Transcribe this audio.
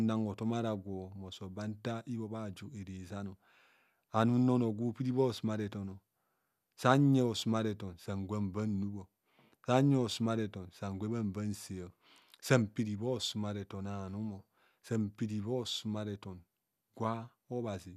nnan hotom ara gwo moso ba nta ibhobhe aju irizan anum nna onor gwo piri bha osumareton sanye osumareton san gwe hanua rubho. sanye osumareton sangwebho hanva nse san piri bhosumareton sanpiribha osumareton anum gwa obhazi